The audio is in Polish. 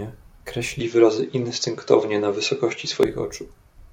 kreśli wyrazy instynktownie na wysokości swoich oczu."